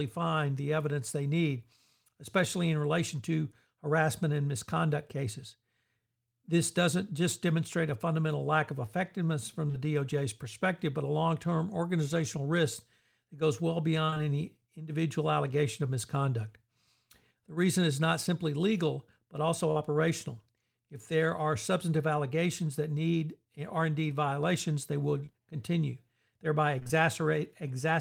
find the evidence they need, especially in relation to harassment and misconduct cases. This doesn't just demonstrate a fundamental lack of effectiveness from the DOJ's perspective, but a long term organizational risk that goes well beyond any individual allegation of misconduct. The reason is not simply legal, but also operational. If there are substantive allegations that need are indeed violations, they would continue, thereby exacerbating